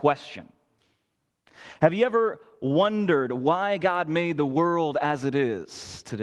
question? Have you ever wondered why God made the world as it is